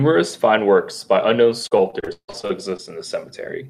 Numerous fine works by unknown sculptors also exist in the cemetery.